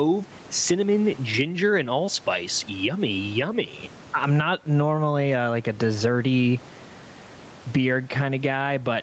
cinnamon, ginger, and allspice. Yummy, yummy. I'm not normally uh, like a desserty beer kind of guy, but